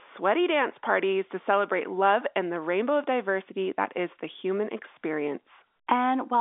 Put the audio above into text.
sweaty dance parties to celebrate love and the rainbow of diversity that is the human experience. And while